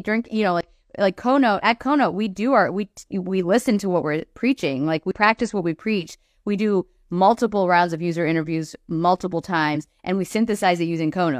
drinking, you know, like like Conote at Conote, we do our we we listen to what we're preaching. Like we practice what we preach. We do multiple rounds of user interviews multiple times, and we synthesize it using Conote.